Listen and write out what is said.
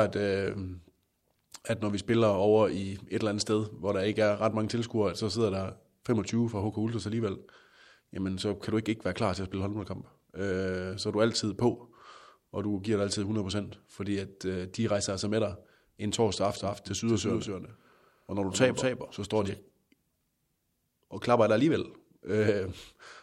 at, øh, at når vi spiller over i et eller andet sted, hvor der ikke er ret mange tilskuere, så sidder der 25 fra HK Ultras alligevel, jamen så kan du ikke, ikke være klar til at spille håndboldkamp. Øh, så er du altid på, og du giver dig altid 100%, fordi at øh, de rejser sig altså med dig en torsdag aften til Sydøsøerne. Og når du taber, så står de og klapper dig alligevel. Øh,